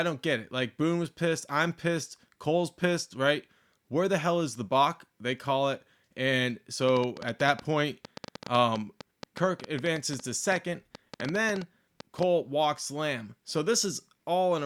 don't get it. Like Boone was pissed, I'm pissed, Cole's pissed, right? Where the hell is the balk? They call it. And so at that point, um, Kirk advances to second, and then Cole walks Lamb. So this is all in a